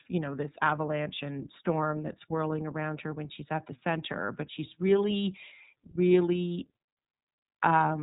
you know this avalanche and storm that's whirling around her when she's at the center but she's really really um,